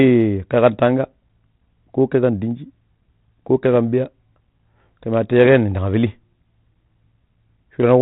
ii ke ƙan tanga, ko ke ƙan dinji, ko ke kan ɓiya kemati yeeƙeno ning da̱ng pili shuran